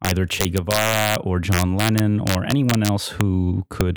either Che Guevara or John Lennon or anyone else who could